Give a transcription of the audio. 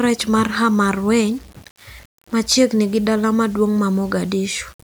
rech ma Hamarweyne machiegni gi dala maduong` ma Mogadishu.